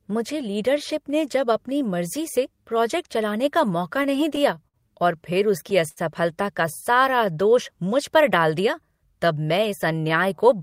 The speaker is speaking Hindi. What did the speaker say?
मुझे लीडरशिप ने जब अपनी मर्जी से प्रोजेक्ट चलाने का मौका नहीं दिया और फिर उसकी असफलता का सारा दोष मुझ पर डाल दिया तब मैं इस अन्याय को